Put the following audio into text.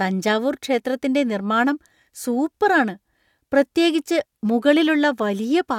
തഞ്ചാവൂർ ക്ഷേത്രത്തിന്‍റെ നിർമ്മാണം സൂപ്പര്‍ ആണ്, പ്രത്യേകിച്ച് മുകളിലുള്ള വലിയ പാറ.